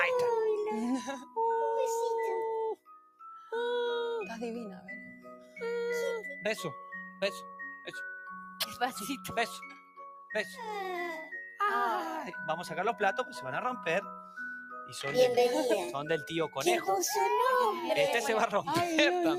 Ahí está. Besito. Estás divina, ver. Beso, beso, beso. Despacito. Beso, beso. Ah. Ay, vamos a sacar los platos, pues se van a romper. Y son Bienvenida. Del, son del tío conejo. este se va a romper